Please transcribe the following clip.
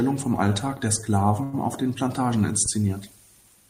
vom Alltag der Sklaven auf den Plantagen inszeniert.